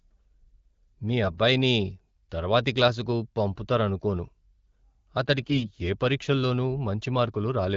మీ అబ్బాయిని తర్వాతి క్లాసుకు పంపుతారనుకోను. అతడికి ఏ పరీక్షలోనూ మంచి మార్కులు రాలేదు.